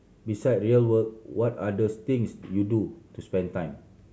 beside real work what are others things you do to spend time